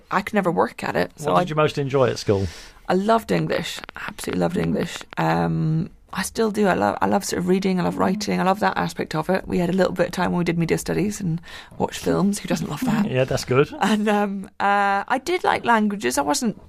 I could never work at it. So what did I, you most enjoy at school? I loved English. Absolutely loved English. Um, I still do. I love. I love sort of reading. I love mm-hmm. writing. I love that aspect of it. We had a little bit of time when we did media studies and watched films. Who doesn't love that? yeah, that's good. And um, uh, I did like languages. I wasn't